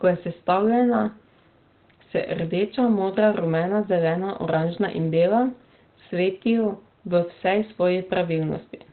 Ko je sestavljena, se rdeča, modra, rumena, zelena, oranžna in bela svetijo v vsej svoji pravilnosti.